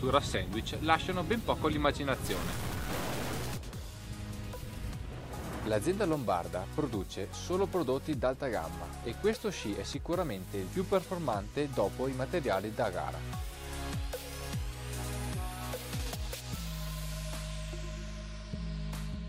sandwich lasciano ben poco all'immaginazione, L'azienda lombarda produce solo prodotti d'alta gamma e questo sci è sicuramente il più performante dopo i materiali da gara.